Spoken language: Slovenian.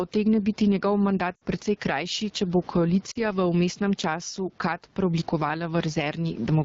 utegne biti njegov mandat precej krajši, če bo koalicija v vmesnem času Kad preoblikovala v rezervni